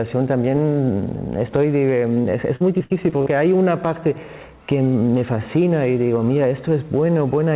también estoy es, muy difícil porque hay una parte que me fascina y digo, mira, esto es bueno, buena